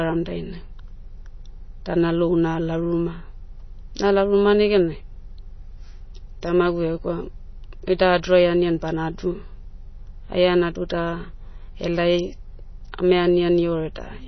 karam dainai. Da nalou nala ruma. Nala ruma negenai, tamagu egwa, oida adrai anian banadu. Aia nadu na, helai. Ame aniani ore da,